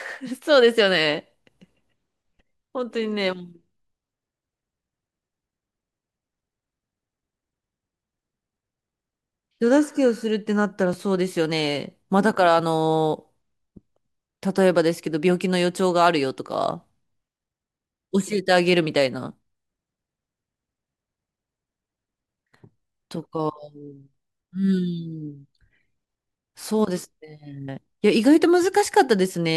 そうですよね。本当にね、手助けをするってなったらそうですよね。まあだからあの、例えばですけど、病気の予兆があるよとか、教えてあげるみたいな、とか、うん、そうですね。いや、意外と難しかったですね。